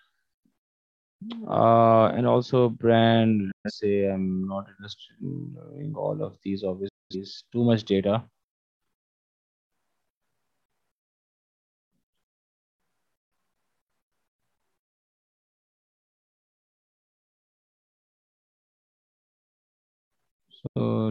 Uh, and also brand, let's say I'm not interested in all of these, obviously, is too much data. So